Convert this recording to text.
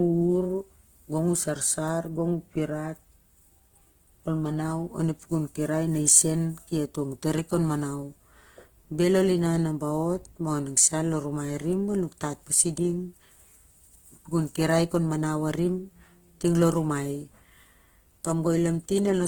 u ur gong a sarsar gong u pirat ol manau on a pukun kirai nai sen ki atong tari kon manau bel ol inan nabawot na ol ning sa lonumai arim ol nukdat pasding a pukun kirai kon manau arim ting lotumai kamgoi lamtin el